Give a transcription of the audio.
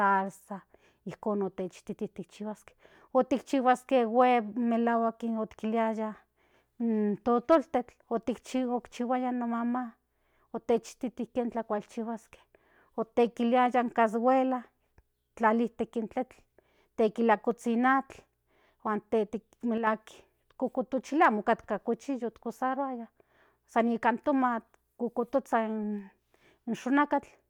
salsa ijkon otechihuaske otekchihuaske huevo melahuan onikiliaya in totolkle otikchihua no maman otechtiti tlen tlakualchihuaske otekiliaya in cashuela tlali intek in tletl tlalia kuzhin in atl huan teteki melahuak kutotozha kin amo katka cuchillos utilizaruaya san nikan tomatl kototozha in xonakatl